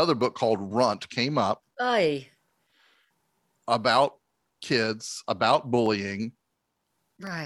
book called Runt came up Aye. about kids, about bullying. Right.